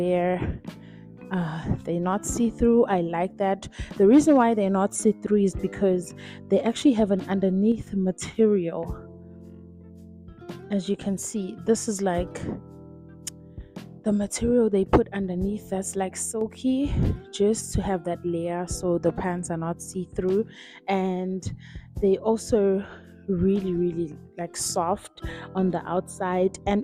underwear uh, ah, they're not see-through i like that the reason why they're not see-through is because they actually have an underneath material as you can see this is like the material they put underneath that's like silky just to have that layer so the pants are not see-through and they also really really like soft on the outside and